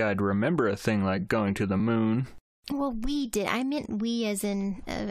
I'd remember a thing like going to the moon? Well, we did. I meant we as in uh,